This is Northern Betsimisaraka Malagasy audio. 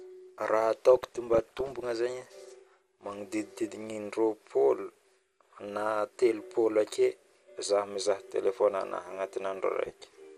raha ataoko tombatombagna zaigny e, magnodidigny indroapolo na telopolo ake zaho mizaha telephonahy agnatiny andro raiky